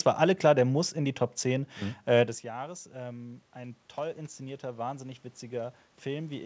war alle klar, der muss in die Top 10 mhm. äh, des Jahres. Ähm, ein toll inszenierter, wahnsinnig witziger Film, wie ich